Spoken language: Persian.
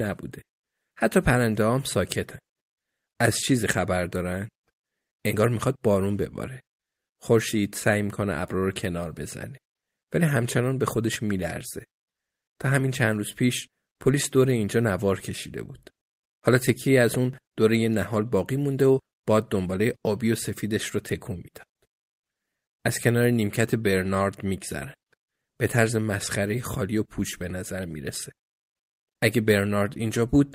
نبوده. حتی پرنده هم ساکتن. از چیزی خبر دارن انگار میخواد بارون بباره خورشید سعی میکنه ابرا رو کنار بزنه ولی همچنان به خودش میلرزه تا همین چند روز پیش پلیس دور اینجا نوار کشیده بود حالا تکی از اون دوره یه نهال باقی مونده و باد دنباله آبی و سفیدش رو تکون میداد از کنار نیمکت برنارد میگذرند به طرز مسخره خالی و پوچ به نظر میرسه اگه برنارد اینجا بود